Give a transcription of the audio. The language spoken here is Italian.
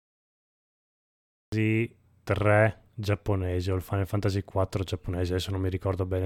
Fantasy 3 giapponese o il Final Fantasy 4 giapponese, adesso non mi ricordo bene,